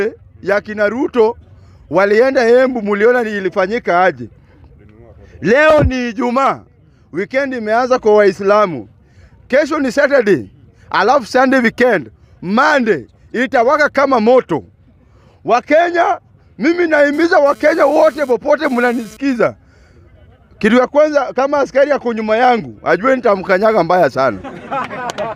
ya kina Ruto, walienda Embu, muliona ni ilifanyika aje. Leo ni Ijumaa, weekend imeanza kwa Waislamu, kesho ni Saturday, alafu Sunday weekend, Monday itawaka kama moto. Wakenya, mimi naimiza Wakenya wote popote mnanisikiza, kitu ya kwanza, kama askari ya nyuma yangu ajue nitamkanyaga mbaya sana.